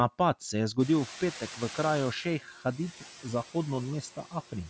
Napad se je zgodil v petek v kraju Šejh Hadid zahodno od mesta Afrin.